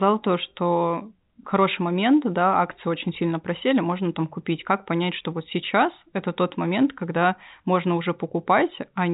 то, что хороший момент, да, акции очень сильно просели, можно там купить. Как понять, что вот сейчас это тот момент, когда можно уже покупать, а